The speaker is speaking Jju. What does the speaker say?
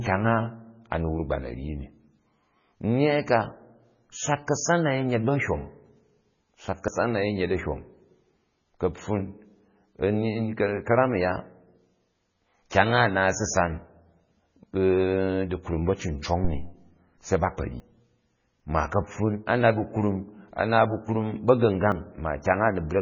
kyang a, ani wruk ba na̱ ryi ni. Nnyyai ka swat ka̱sa na yi yet ba̱hyom, swat ka̱sa na yin ye ahyom, ka̱pfun ka̱ram ayu kyang a, a naal si sam di krum ba̱cincong ni si ba kpo ryi, ma kapfun a nal bu krum a naat bu krum ba̱gu̱ngang, ma kyang a ani brak